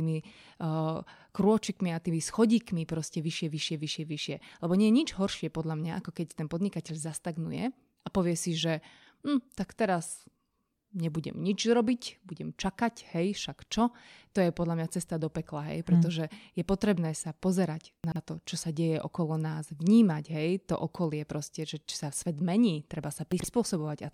tými uh, krôčikmi a tými schodíkmi proste vyššie, vyššie, vyššie, vyššie. Lebo nie je nič horšie podľa mňa, ako keď ten podnikateľ zastagnuje a povie si, že hm, tak teraz nebudem nič robiť, budem čakať, hej, však čo? To je podľa mňa cesta do pekla, hej, hm. pretože je potrebné sa pozerať na to, čo sa deje okolo nás, vnímať, hej, to okolie proste, že či sa svet mení, treba sa prispôsobovať a